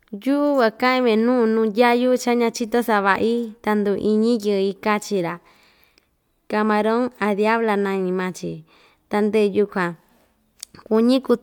Yu'u kuaka'in minu nuu ndyayu cha ñachito sava'i ta ndu iñi yɨɨ‑i kachi‑ra camaron a diabla nañi ma‑chi tandɨ'ɨ yukuan kuñi